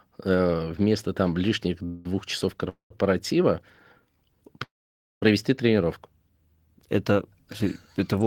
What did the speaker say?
э, вместо там лишних двух часов корпоратива провести тренировку. Это, это